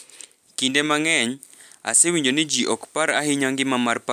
Kinde mang’eny, asewinjo ni ji ok par ahinya ngima mar paro mar jotugo,